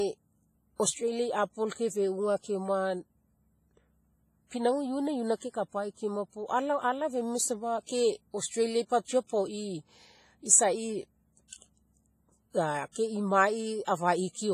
australiai apple kefeuga keoma. Pinauga iona iona kekapa